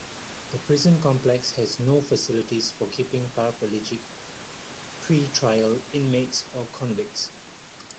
The prison complex has no facilities for keeping paraplegic pre-trial inmates or convicts.